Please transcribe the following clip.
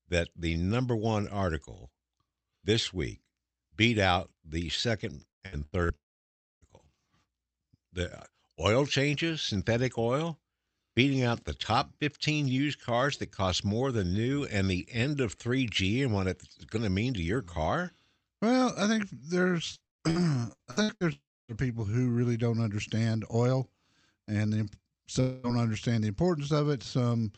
that the number one article this week beat out the second and third article. The oil changes, synthetic oil, beating out the top 15 used cars that cost more than new and the end of 3G and what it's going to mean to your car? Well, I think there's I think there's of people who really don't understand oil and the, some understand the importance of it, some